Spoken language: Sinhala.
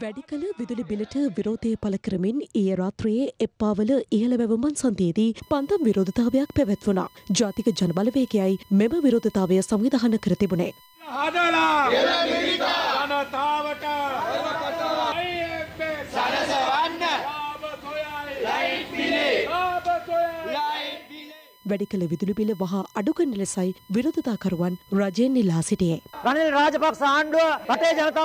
කල විදුලි බිලට විරෝධය පළ කරමින් ඊය රාත්‍රයේ එප්පාවල ඉහළ වැවමන් සන්තියේදී පන්තම් විරෝධතාවයක් පැවැත්වුණා. ජාතික ජනබලවේගයයි මෙම විරෝධතාවය සංවිධාන කර තිබුණේ. හදලා වැඩි කළ විදුලි බිල වහා අඩු කරන ලෙසයි විරෝධතාකරුවන් රජයෙන් ඉල්ලා සිටියේ. රනිල් රාජපක්ෂ ආණ්ඩුව රටේ ජනතාවක